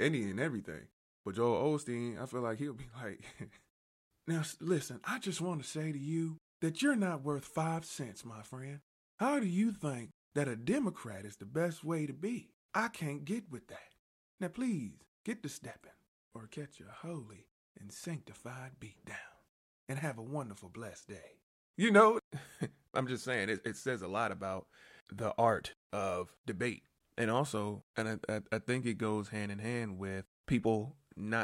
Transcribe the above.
any and everything. But Joel Osteen, I feel like he'll be like, "Now listen, I just want to say to you, that you're not worth five cents, my friend. How do you think that a Democrat is the best way to be? I can't get with that. Now, please get to stepping or catch a holy and sanctified beat down. And have a wonderful, blessed day. You know, I'm just saying, it, it, says a lot about the art of debate. And also, and I, I think it goes hand in hand with people not